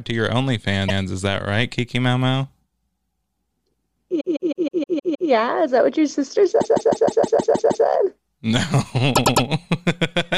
to your OnlyFans. Is that right, Kiki Mau Mau? Yeah, is that what your sister said? No.